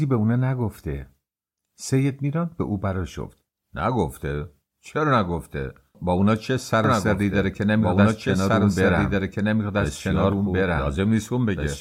به اونه نگفته سید میران به او براشفت نگفته چرا نگفته با اونا چه سر و سری داره که نمیخواد از کنار اون برم بسیار خوب لازم نیست اون بگه